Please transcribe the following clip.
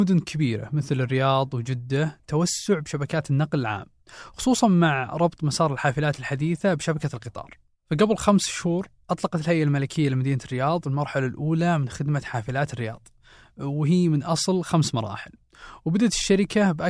مدن كبيرة مثل الرياض وجدة توسع بشبكات النقل العام خصوصا مع ربط مسار الحافلات الحديثة بشبكة القطار فقبل خمس شهور أطلقت الهيئة الملكية لمدينة الرياض المرحلة الأولى من خدمة حافلات الرياض وهي من أصل خمس مراحل وبدت الشركة